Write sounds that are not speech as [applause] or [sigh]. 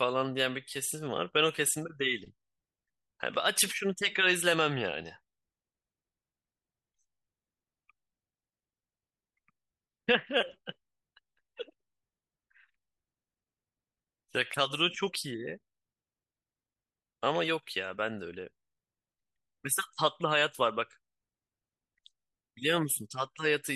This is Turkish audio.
falan diyen bir kesim var. Ben o kesimde değilim. Yani ben açıp şunu tekrar izlemem yani. [laughs] Ya kadro çok iyi ama yok ya ben de öyle. Mesela Tatlı Hayat var bak. Biliyor musun? Tatlı Hayat'ı